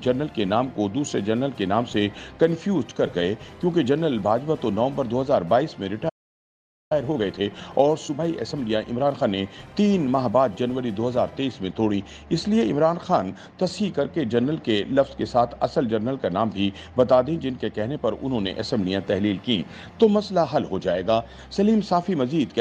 general के नाम को दूसरे जनरल के नाम से कन्फ्यूज कर गए क्योंकि जनरल बाजवा तो नवंबर 2022 में रिटायर हो गए थे और सूबाई असम्बलियाँ इमरान खान ने तीन माह बाद जनवरी 2023 में तोड़ी इसलिए इमरान खान तस्ही करके जनरल के लफ्ज़ के साथ असल जनरल का नाम भी बता दें जिनके कहने पर उन्होंने असम्बलियाँ तहलील की तो मसला हल हो जाएगा सलीम साफ़ी मजीद